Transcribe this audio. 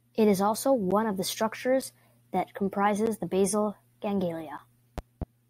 It is also one of the structures that comprises the basal ganglia.